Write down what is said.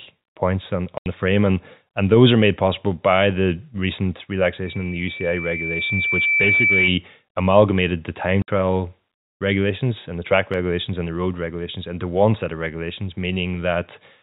points on, on the frame. And, and those are made possible by the recent relaxation in the UCI regulations, which basically amalgamated the time trial regulations and the track regulations and the road regulations into one set of regulations, meaning that